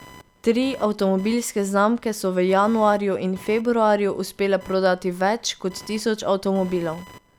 Tri avtomobilske znamke so v januarju in februarju uspele prodati več kot tisoč avtomobilov.